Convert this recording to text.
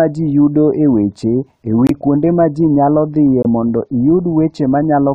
ma ji yudoe weche e wi kuonde ma ji nyalo dhiye mondo iyud weche ma nyalo